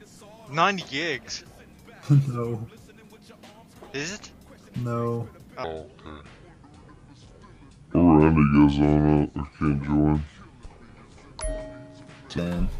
90 gigs? no. Is it? No. Oh, okay. What round are you guys on up? I can't join. 10.